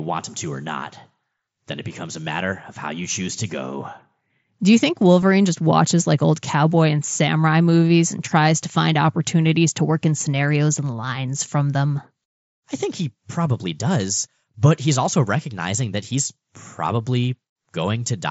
want them to or not. Then it becomes a matter of how you choose to go. Do you think Wolverine just watches like old cowboy and samurai movies and tries to find opportunities to work in scenarios and lines from them? I think he probably does, but he's also recognizing that he's probably going to